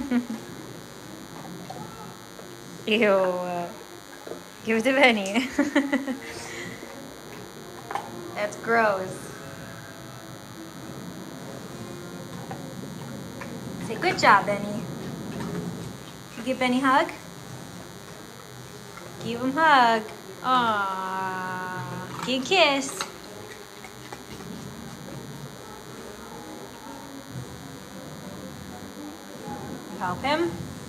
Ew. Give it to Benny. That's gross. Say good job, Benny. You give Benny a hug? Give him a hug. Aww. Give a kiss. You help him?